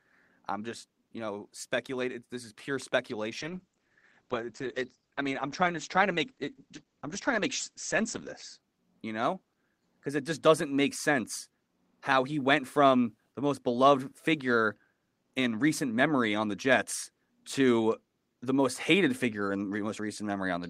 I'm just, you know, speculating. This is pure speculation. But it's, it's I mean, I'm trying to, trying to make, it, I'm just trying to make sense of this you know? Because it just doesn't make sense how he went from the most beloved figure in recent memory on the Jets to the most hated figure in re- most recent memory on the